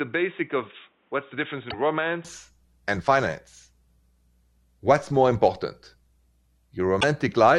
the basic of what's the difference in romance and finance. What's more important? Your romantic